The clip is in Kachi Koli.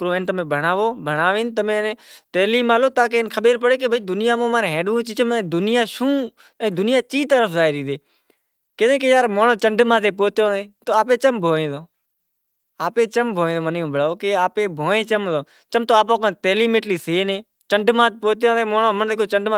چنڈ ماتھے پوہتی سے آپیں چم نتھی کرتا چم کہ آپاں کن تعلیم ایتلی سے نہیں۔ چنڈ ماتھے پوہتیا سے چنڈ ماتھے